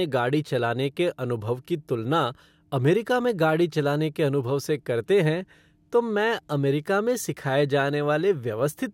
गाड़ी चलाने के अनुभव की तुलना अमेरिका में गाड़ी चलाने के अनुभव से करते हैं, तो मैं अमेरिका में सिखाए जाने वाले व्यवस्थित